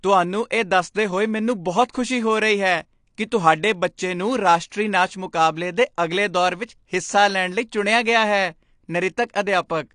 ਤੁਹਾਨੂੰ ਇਹ ਦੱਸਦੇ ਹੋਏ ਮੈਨੂੰ ਬਹੁਤ ਖੁਸ਼ੀ ਹੋ ਰਹੀ ਹੈ ਕੀ ਤੁਹਾਡੇ ਬੱਚੇ ਨੂੰ ਰਾਸ਼ਟਰੀ ਨਾਚ ਮੁਕਾਬਲੇ ਦੇ ਅਗਲੇ ਦੌਰ ਵਿੱਚ ਹਿੱਸਾ ਲੈਣ ਲਈ ਚੁਣਿਆ ਗਿਆ ਹੈ ਨਰਿਤਕ ਅਧਿਆਪਕ